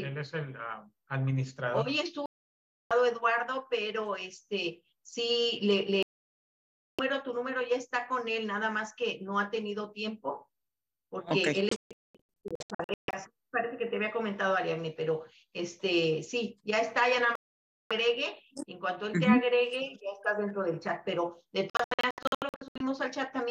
el, ah, administrador. Hoy estuvo ocupado Eduardo, pero este, sí, le, número, tu número ya está con él, nada más que no ha tenido tiempo, porque él es el que los agrega parece que te había comentado, Ariadne, pero este, sí, ya está, ya nada agregue. En cuanto él te agregue, ya estás dentro del chat. Pero de todas maneras, todo lo que subimos al chat también